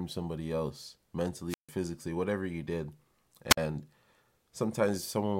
somebody else mentally physically, whatever you did. And sometimes someone